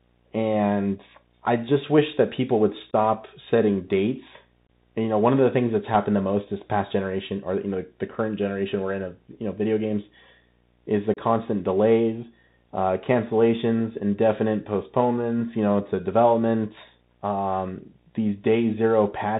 And I just wish that people would stop setting dates. And, you know, one of the things that's happened the most this past generation or you know the current generation we're in of you know video games is the constant delays, uh, cancellations, indefinite postponements, you know, to development, um, these day zero